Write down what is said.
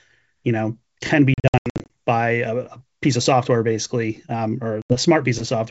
you know can be done by a, a piece of software, basically, um, or smart piece of software,